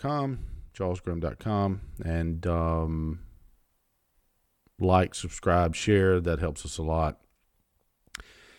charlesgraham.com, and um, like, subscribe, share. That helps us a lot.